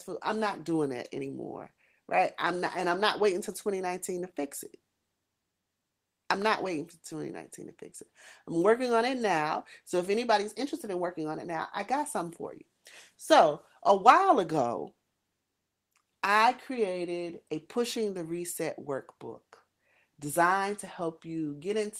food. I'm not doing that anymore. Right? I'm not and I'm not waiting till 2019 to fix it. I'm not waiting for 2019 to fix it. I'm working on it now. So if anybody's interested in working on it now, I got some for you. So a while ago, I created a Pushing the Reset workbook designed to help you get in